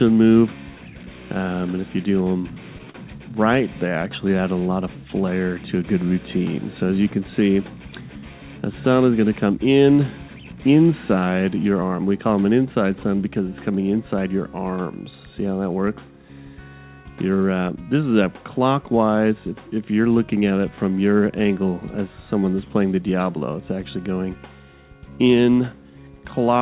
move, um, and if you do them right, they actually add a lot of flair to a good routine. So as you can see, a sun is going to come in inside your arm. We call them an inside sun because it's coming inside your arms. See how that works? you're uh, this is a clockwise if, if you're looking at it from your angle as someone that's playing the diabolo it's actually going in